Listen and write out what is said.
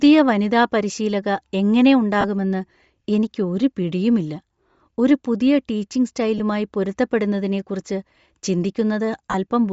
പുതിയ വനിതാ പരിശീലക എങനെ ഉണ്ടാകുമെന്നു എനിക്ക് ഒരു പിടിയുമില്ല . ഒരു പുതിയ ടീച്ചിങ് സ്‌റ്റൈലുമായി പൊരുത്തപ്പെടുന്നതിനെക്കുറിച്ച് ചിന്തിക്കുന്നത് അൽപ്പം